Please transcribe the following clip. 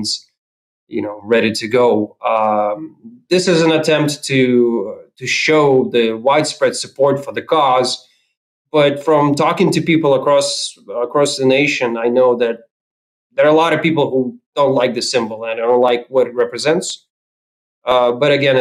you know, ready to go. Um, this is an attempt to to show the widespread support for the cause. But from talking to people across across the nation, I know that there are a lot of people who don't like the symbol and don't like what it represents. Uh, but again,